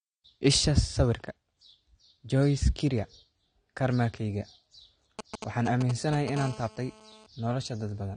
Isha sawirka, Joyce Kiria Karmakayga waxaan aaminsanahay inaan taabtay nolosha dad badan.